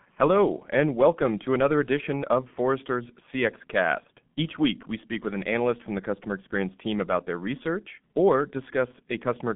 Hello, and welcome to another edition of Forrester's CXCast. Each week, we speak with an analyst from the customer experience team about their research or discuss a customer